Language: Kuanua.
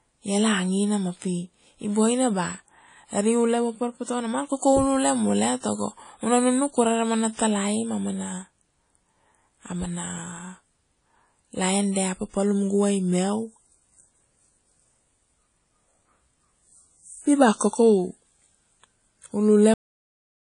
iala angina ma pi i boina ba ari ule vapar pa tava na mal koko u ulule mule, tago u na nunuk ure ra mana talaim, a mana, a mana lain dia papalum guvai meu. Pi ba koko ulule